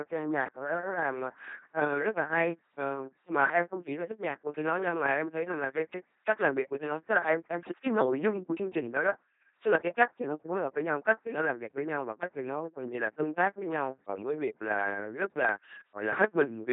cái nhạc ở đó nó làm ờ, rất là hay Ờ, mà em không chỉ là thích nhạc của tụi nó nha mà em thấy rằng là cái cái cách làm việc của tụi nó tức là em em thích cái nội dung của chương trình đó đó tức là cái cách tụi nó phối hợp với nhau cách tụi nó làm việc với nhau và cách tụi nó gọi như là tương tác với nhau cộng với việc là rất là gọi là hết mình